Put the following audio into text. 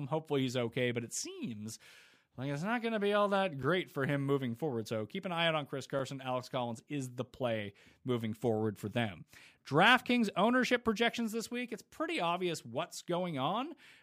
Hopefully he's okay, but it seems like it's not going to be all that great for him moving forward. So keep an eye out on Chris Carson. Alex Collins is the play moving forward for them. DraftKings ownership projections this week. It's pretty obvious what's going on